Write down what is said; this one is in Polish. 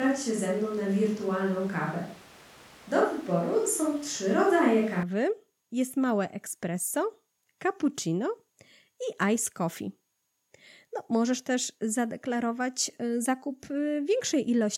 się ze mną na wirtualną kawę. Do wyboru są trzy rodzaje kawy. Jest małe espresso, cappuccino i ice coffee. No, możesz też zadeklarować y, zakup y, większej ilości